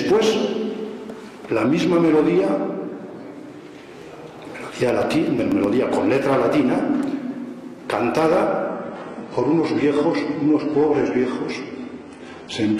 después, la misma melodía, melodía, latina, con letra latina, cantada por unos viejos, unos pobres viejos, sentados